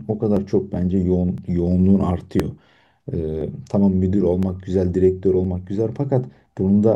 o kadar çok bence yoğun, yoğunluğun artıyor. Ee, tamam müdür olmak güzel, direktör olmak güzel fakat bunun da